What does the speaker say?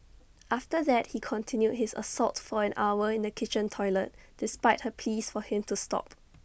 after that he continued his assault for an hour in the kitchen toilet despite her pleas for him to stop